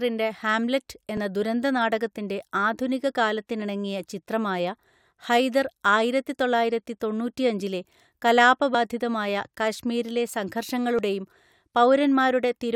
Hamlet എന്ന ദുരന്തനാടകത്തിൻ്റെ ആധുനികകാലത്തിനിണങ്ങിയ ചിത്രമായ ഹൈദർ ആയിരത്തി തൊള്ളായിരത്തി തൊണ്ണൂറ്റി അഞ്ചിലെ കലാപബാധിതമായ കാശ്മീരിലെ സംഘർഷങ്ങളുടെയും പൗരന്മാരുടെ